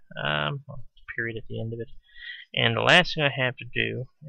um, period at the end of it. And the last thing I have to do,